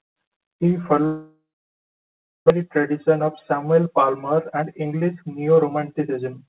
He followed tradition of Samuel Palmer and English neo-romanticism.